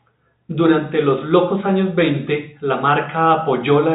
Durante los "locos años veinte", la marca apoyó la